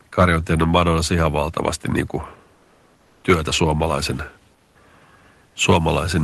Kari on tehnyt Madonna ihan valtavasti niin kuin työtä suomalaisen, suomalaisen